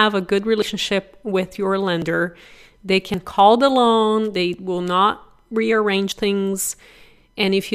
have a good relationship with your lender, they can call the loan, they will not rearrange things, and if